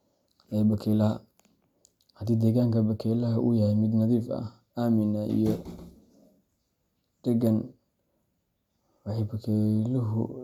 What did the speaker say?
ee bakaylaha. Haddii deegaanka bakaylaha uu yahay mid nadiif ah, aamin ah, iyo deggan, waxay bakayluhu